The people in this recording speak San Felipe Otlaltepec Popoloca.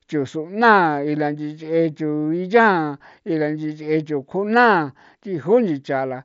chu suna ila nchich'e chu iya ila nchich'e chu kjuna kiju nchi cha la